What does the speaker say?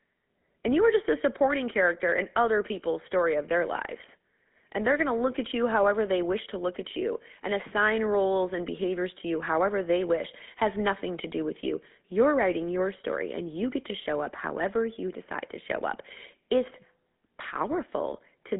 And you are just a supporting character in other people's story of their lives. And they're going to look at you however they wish to look at you and assign roles and behaviors to you however they wish has nothing to do with you. You're writing your story and you get to show up however you decide to show up. It's powerful to